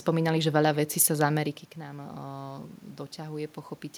spomínali, že veľa vecí sa z Ameriky k nám eh, doťahuje pochopiteľne,